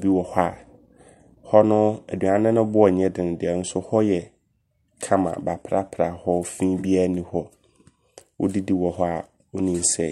wɔ hɔ a, hɔ no aduane ne boɔ nyɛ dene. Nso hɔ yɛ kama. Baaprapra hɔ. Fi biaa nni hɔ. Wodidi wɔ hɔ a wonim sɛ,